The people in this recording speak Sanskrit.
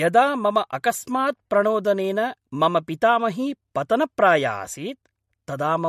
यदा मम अकस्मात् प्रणोदनेन मम पितामही पतनप्राया आसीत् तदा